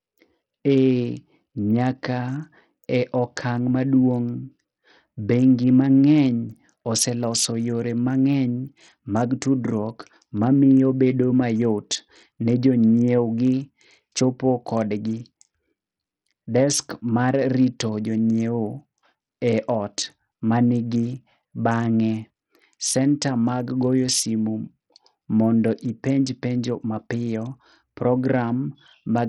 Ee nyaka e okang maduong' bengi mang'eny oseloso yore mang'eny mag tudruok ma miyo bedo mayot ne jonyiew gi chopo kod gi desk mar rito jongiewo e ot ma ni gi bange, center mag goyo simo mondo ipenj penjo mapiyo program mag